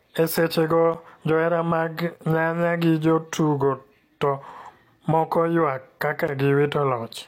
E seche go johera mag nyanya gi jo tugo to moko yuak kaka gi wito loch